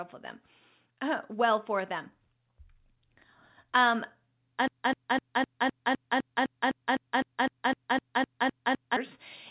for them. well for them. Um, teachers